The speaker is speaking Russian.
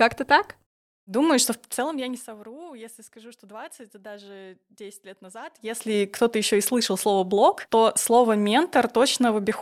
как-то так. Думаю, что в целом я не совру, если скажу, что 20, даже 10 лет назад, если кто-то еще и слышал слово «блог», то слово «ментор» точно в